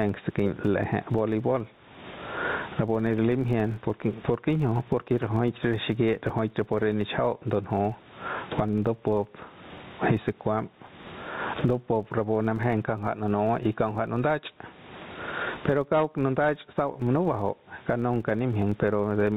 se kiñiu leje boli bol napu ne limjien porke ¿por kinjiu? Porke rajuik re xikit rajuik rapu re nichajau ndunju kuando ndupup kujuei se kuam ndupup rapu namjeng kauk ngaja nunu y kauk ngaja nundach pero kauk nundach sau munubajau kauk nunca nimjieng pero de